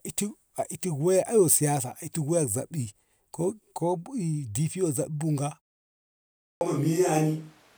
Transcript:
itu a itu waya ayo siyasa a itu waya zaɓɓi ko- ko e dpo zaɓi bunga ma miya ni